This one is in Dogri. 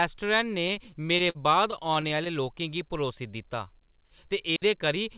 रैस्टोरैंट ने मेरे बाद औने आह्‌ले लोकें गी परोसी दित्ता ते एह्दे करी